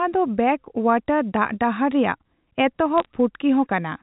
ᱫᱚ ᱵᱮᱠᱼᱚᱣᱟᱴᱟᱨ ᱫᱟᱜᱰᱟᱦᱟᱨ ᱨᱮᱭᱟᱜ ᱮᱛᱚᱦᱚᱵ ᱯᱷᱩᱴᱠᱤᱦᱚᱸ ᱠᱟᱱᱟ ᱾